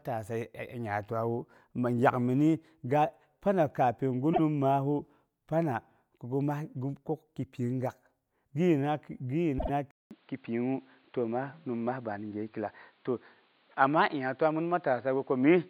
matasa nya tiwawu gyak mini pana kafin gi nim maasu pana gin kuk ki pinung ngaau gi yena kin. ki pinung ngu ti nim maas bani gyeki lagai ama nya ti min matasawu